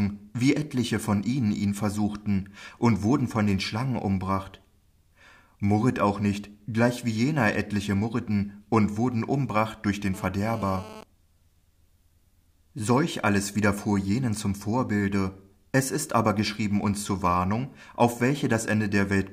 wie etliche von ihnen ihn versuchten und wurden von den Schlangen umbracht. Murret auch nicht, gleich wie jener etliche murreten und wurden umbracht durch den Verderber. Solch alles widerfuhr jenen zum Vorbilde, es ist aber geschrieben uns zur Warnung, auf welche das Ende der Welt